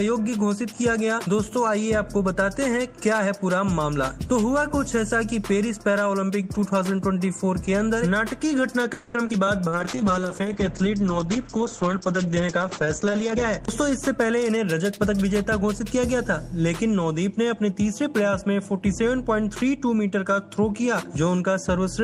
अयोग्य घोषित किया गया दोस्तों आइए आपको बताते हैं क्या है पूरा मामला तो हुआ कुछ ऐसा कि पेरिस पैरा ओलंपिक 2024 के अंदर नाटकीय घटनाक्रम के बाद भारतीय भाला फेंक एथलीट नवदीप को स्वर्ण पदक देने का फैसला लिया गया है दोस्तों इससे पहले इन्हें रजत पदक विजेता घोषित किया गया था लेकिन नवदीप ने अपने तीसरे प्रयास में फोर्टी मीटर का थ्रो किया जो उनका सर्वश्रेष्ठ